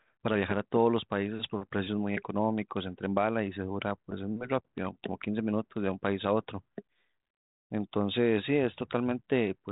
para viajar a todos los países por precios muy económicos, en tren bala y se dura, pues es muy rápido, como 15 minutos de un país a otro. Entonces, sí, es totalmente,